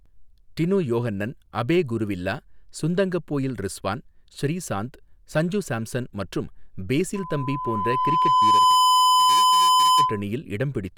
டினு யோஹன்னன், அபே குருவில்லா, சுந்தங்கபோயில் ரிஸ்வான், ஸ்ரீசாந்த், சஞ்சு சாம்சன் மற்றும் பேஸில் தம்பி போன்ற கிரிக்கெட் வீரர்கள் தேசிய கிரிக்கெட் அணியில் இடம்பிடித்துள்ளனர்.